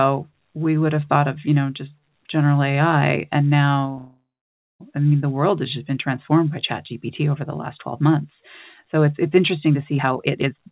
ago, we would have thought of you know just general AI, and now I mean the world has just been transformed by ChatGPT over the last twelve months. So it's it's interesting to see how it is